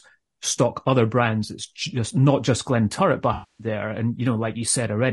stock other brands. It's just not just Glenturret behind there. And, you know, like you said already,